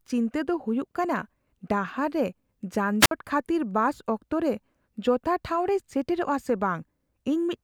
ᱪᱤᱱᱛᱟᱹ ᱫᱚ ᱦᱩᱭᱩᱜ ᱠᱟᱱᱟ ᱰᱟᱦᱟᱨ ᱨᱮ ᱡᱟᱱᱡᱚᱴ ᱠᱷᱟᱹᱛᱤᱨ ᱵᱟᱥ ᱚᱠᱛᱚᱨᱮ ᱡᱚᱥᱴᱷᱟᱶ ᱨᱮᱭ ᱥᱮᱴᱮᱨᱟ ᱥᱮ ᱵᱟᱝ ᱾ ᱤᱧ ᱢᱤᱫᱴᱟᱝ